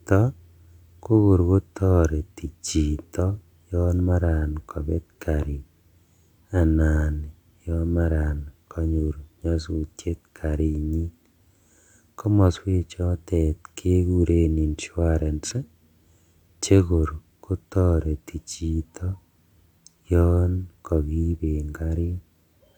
kokor kotoreti chito yon maran kobet karit anan yon maran konyor nyosutiet karinyin, komoswechotet kekuren insurance ii chekor kotoreti chito yon kokiiben karit